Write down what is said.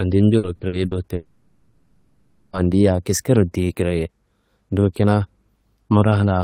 andin cuwuro krayedo tendiyi andiyi a kiske diyei krayei. Dowo kina mara la